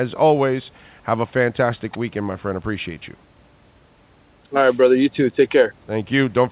as always, have a fantastic weekend, my friend. Appreciate you. All right, brother. You too. Take care. Thank you. Don't